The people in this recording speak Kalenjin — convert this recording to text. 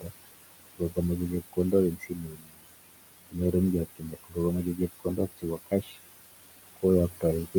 nkokamoche chepkondok eng simenyi konyoru eng chokchinet, nkokamoche chepkondok chepo cash koyoktoi kekochi